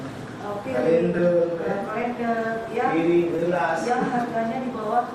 topi, kalender, eh, kalender, yang, yang harganya di bawah